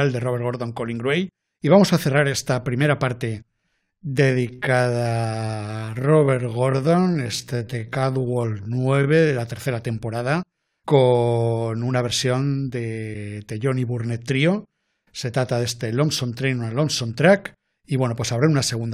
de Robert Gordon Colin Gray. Y vamos a cerrar esta primera parte dedicada a Robert Gordon, este The Catwalk 9 de la tercera temporada, con una versión de, The Johnny Burnett Trio. Se trata de este Lonesome Train, una Lonesome Track. Y bueno, pues habrá una segunda